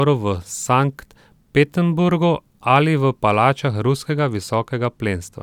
v Sankt Peterburgu ali v palačah ruskega visokega plemstva.